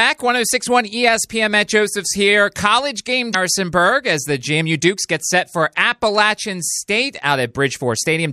back. 1061 ESPN at Josephs here. College game Harrisonburg as the JMU Dukes get set for Appalachian State out at Bridgeforth Stadium,